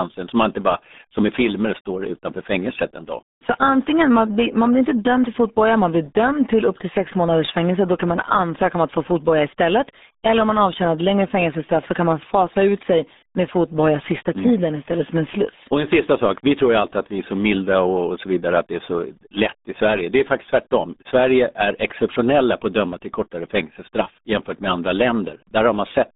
chansen, så man inte bara som i filmer står utanför fängelset en dag. Så antingen, man blir, man blir inte dömd till fotboja, man blir dömd till upp till sex månaders fängelse, då kan man ansöka om att få fotboja istället. Eller om man avtjänar ett längre fängelsestraff så kan man fasa ut sig med fotboja sista mm. tiden mm. istället som en sluss. Och en sista sak, vi tror ju alltid att vi är så milda och, och, så vidare, att det är så lätt i Sverige. Det är faktiskt tvärtom. Sverige är exceptionella på att döma till kortare fängelsestraff jämfört med andra länder. Där har man sett